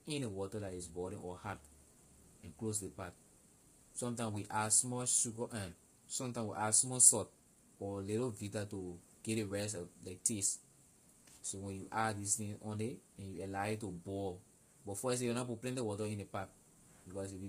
in water that is boiling or hot you close ley pot some time we add small sugar some time we add small salt with a little vita to give ley rice a like taste so when you add these things on it and you allow it to boil but firstly you will na put plenty water in ley pot because if you